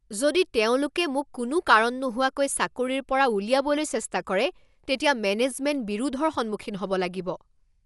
যদি তেওঁলোকে মোক কোনো কাৰণ নোহোৱাকৈ চাকৰিৰ পৰা উলিয়াবলৈ চেষ্টা কৰে তেতিয়া মেনেজমেন্ট বিৰোধৰ সন্মুখীন হ'ব লাগিব।